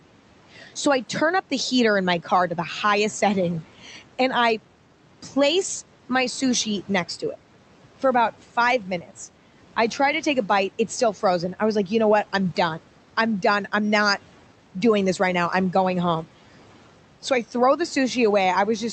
So I turn up the heater in my car to the highest setting and I place my sushi next to it for about five minutes. I try to take a bite, it's still frozen. I was like, you know what? I'm done. I'm done. I'm not doing this right now. I'm going home. So I throw the sushi away. I was just